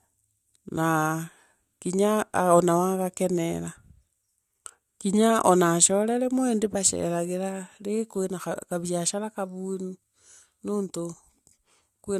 naa kinya kinya o nawe agakenerra. Kinya ona achore rqimwe ndibachebragira rii kwira, kabiashara kabuugi nonto kwira